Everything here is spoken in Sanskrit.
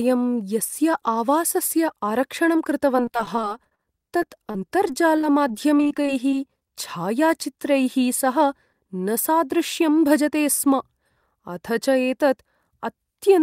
वयं यस्य आवासस्य आरक्षणं कृतवन्तः तत् अन्तर्जालमाध्यमिकैः छायाचित्रैः सह न सादृश्यं भजते स्म, अथ च एतत् अत्यन्तं